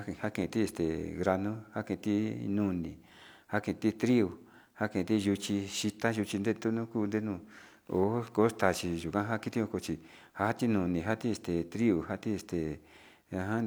njakenti este grano njakenti noni njakenti trigo njakenti yuchi xhita yuxhi retó yuni kuu ndeon ho kotachi yukanja kiti xheon njochi njati noni nja njati este trigo njati este